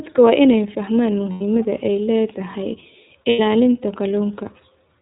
Dadku waa inay fahmaan muhiimadda ay leedahay ilaalinta kalluunka.